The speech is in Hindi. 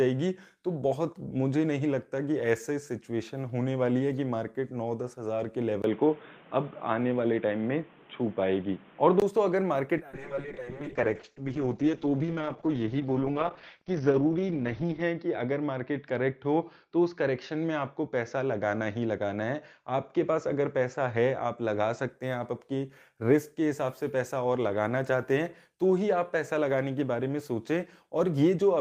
जाएगी तो बहुत मुझे नहीं लगता कि ऐसे सिचुएशन होने वाली है कि मार्केट नौ दस हज़ार के लेवल को अब आने वाले टाइम में छू पाएगी और दोस्तों अगर मार्केट आने वाले टाइम में करेक्ट भी होती है तो भी मैं आपको यही बोलूँगा कि ज़रूरी नहीं है कि अगर मार्केट करेक्ट हो तो उस करेक्शन में आपको पैसा लगाना ही लगाना है आपके पास अगर पैसा है आप लगा सकते हैं आप आपकी रिस्क के हिसाब से पैसा और लगाना चाहते हैं तो ही आप पैसा लगाने के बारे में सोचें और ये जो